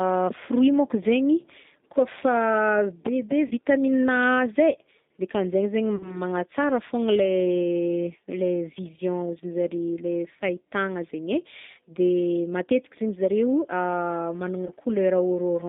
Fruit môko zegny, kô fa bebe vitamina A zey, dikan zay zegny magnatsara fôgna leh- leh- vision ozinjare leh- fahitagna zegny e. De matetiky zegny zareo magnana couleur or-orange